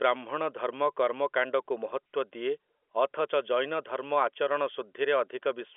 ବ୍ରାହ୍ମଣ ଧର୍ମ କର୍ମକାଣ୍ଡକୁ ମହତ୍ତ୍ୱ ଦିଏ ଅଥଚ ଜୈନଧର୍ମ ଆଚରଣଶୁଦ୍ଧିରେ ଅଧିକ